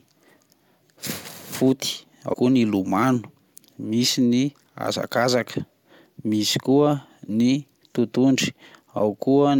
foot-y, ao koa ny lomano ,misy ny hazakazaka ,misy koa ny totohondry ,ao koa